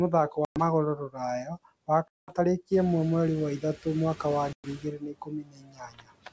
mũthako magũrũ Rũraya Wakana tarĩki ĩmwe mweri wa ithatũ mwaka wa ngiri ĩgĩri na ĩkumi na inyanya